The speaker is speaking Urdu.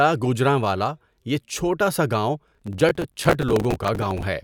گوجرانوالہ يہ چهوٹا سا گاؤں جٹ چٹھہ لوگوں كا گاؤں ہے.